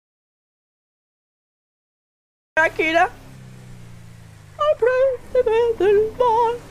Shakira. Al príncipe del barrio.